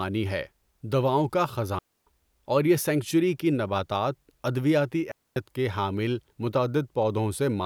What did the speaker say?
معنی ہے 'دواؤں کا خزانہ'، اور یہ سینکچوئری کی نباتات ادویاتی اہمیت کے حامل متعدد پودوں سے